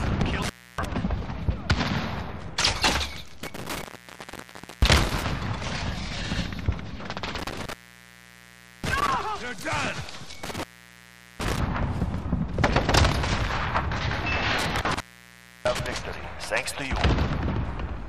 victory, thanks to you.